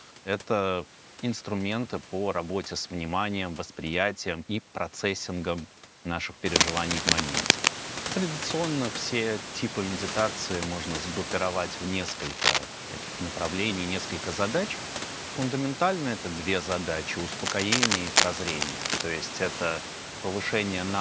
Это инструменты по работе с вниманием, восприятием и процессингом наших переживаний в моменте. Традиционно все типы медитации можно сгруппировать в несколько таких направлений, несколько задач. Фундаментально это две задачи — успокоение и прозрение. То есть это повышение